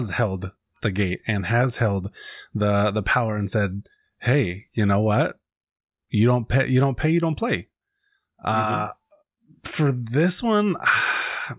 held the gate and has held the the power and said, "Hey, you know what? You don't pay. You don't pay. You don't play." Uh, mm-hmm. Uh, for this one,